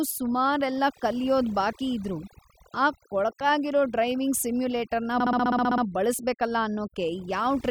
ಸುಮಾರೆಲ್ಲ ಕಲ್ಯೋದ್ ಬಾಕಿಯಿದ್ರೂ ಆ ಕೊಳಕಾಗಿರೋ ಡ್ರೈವಿಂಗ್ ಸಿಮ್ಯುಲೇಟರ್‌ನ ಬಳಸ್ಬೇಕಲ ಅನ್ನೋಕೆ ಯಾವ್‌